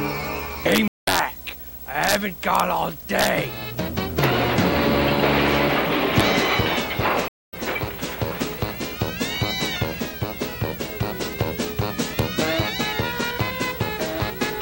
Hey, Mac! I haven't got all day!